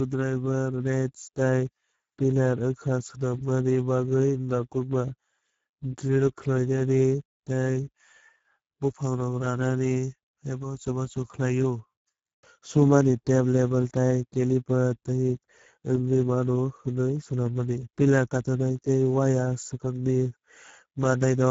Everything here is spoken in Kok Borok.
screwdriver rench tei plier wngkha swnamna bagwi nangkukmani. Drill khwlainani tei buphang rok ranani chubachu khlaio. Sumani tape level tei caliper thik wngwi mano hwnwi saimannai. Plier katanai tei wire swkakni manwirok